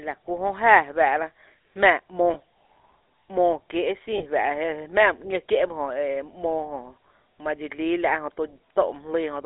La kú jö jáaá jmⱥⱥ ‘móó, ‘móó kiéé’ xí fá’ jé jmⱥⱥ my ‘ñó kié’ ba jö mý ‘móó jö mare dxi líí la’ jötu tó’ mý jlíí jö